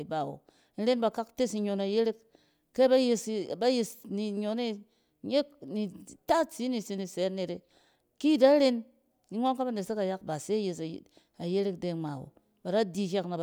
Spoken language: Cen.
nib a awo. In ren ba kak tes nyͻn. Iyerek kɛ ba yes e-ba yes, ni nyon e nyek ni ta tsi ni tsi ni sɛ net e-ki da ren ngͻn kaba nesek nayak ba se yes ayerek de ngma awo. Ba da di kyɛk na ba